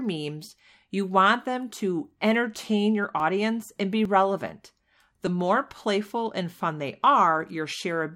memes, you want them to entertain your audience and be relevant. The more playful and fun they are, your shareability